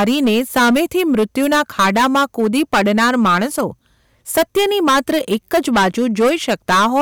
હારીને સામેથી મૃત્યુના ખાડામાં કૂદી પડનાર માણસો, સત્યની માત્ર એકજ બાજુ જોઈ શકતા